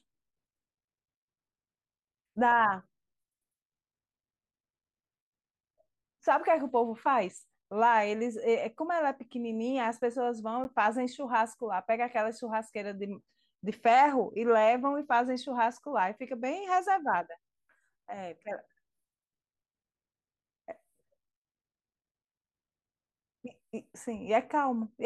Dá, Sabe o que é que o povo faz? Lá, eles, é, é- como ela é pequenininha, as pessoas vão e fazem churrasco lá. Pega aquela churrasqueira de, de ferro e levam e fazem churrasco lá. E fica bem reservada. É, que e- sim, e é calmo, e